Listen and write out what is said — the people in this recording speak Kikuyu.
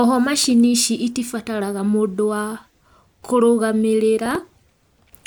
oho macini ici itibataraga mũndũ wakũrũgamĩrĩra